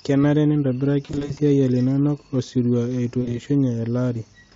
Kenare nintobiraki laisiyiak linono osirua eitu eishunye elaari.